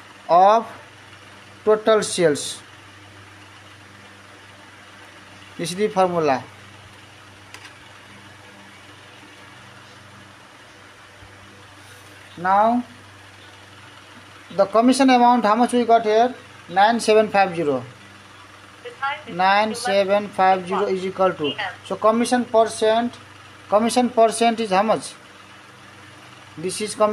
Of total sales इसी formula now the commission amount हम चुई cut here nine seven five zero 9750 is equal to. So commission percent, commission percent is how much? This is commission